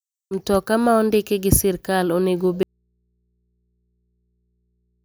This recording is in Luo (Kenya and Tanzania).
Mtoka ma ondiki gi sirkal onengo obed